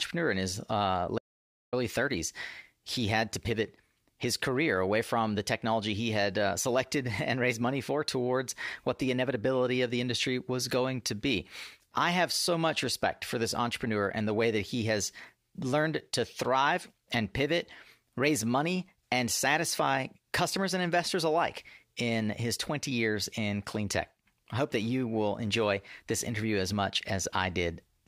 entrepreneur in his uh, late early 30s, he had to pivot his career away from the technology he had uh, selected and raised money for towards what the inevitability of the industry was going to be. I have so much respect for this entrepreneur and the way that he has learned to thrive and pivot, raise money, and satisfy customers and investors alike in his 20 years in clean tech. I hope that you will enjoy this interview as much as I did.